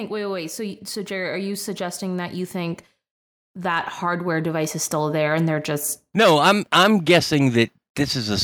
wait wait, so so Jerry, are you suggesting that you think that hardware device is still there and they're just No, I'm I'm guessing that this is a